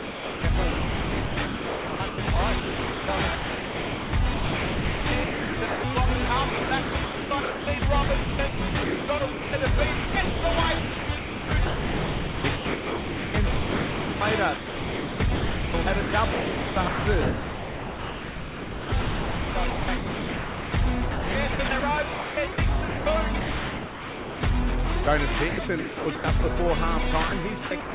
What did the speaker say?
definitely. that's This is over. Hunt with Capra going attacking again. Yeah, chance. Harmon back on the inside for Dean Robinson. He's got a winger to beat. He gets it away to Nixon Putt. Nixon was in again three minutes later. The PNG International had a double against the Hunters. Yes, and they're over again. Nixon Putt. Jonas Pearson scored just before half-time, his second